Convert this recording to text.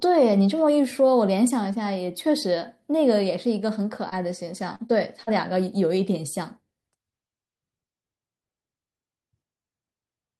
对，你这么一说，我联想一下，也确实，那个也是一个很可爱的形象，对，它两个有一点像。